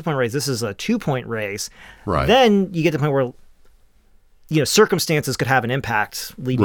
point race. This is a two point race," right? Then you get to the point where you know circumstances could have an impact leading